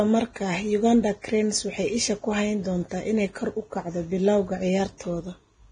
markaa, Uganda Cranes waxay isha ku hayn doontaa inay kor u kacdo bilowga ciyaartooda.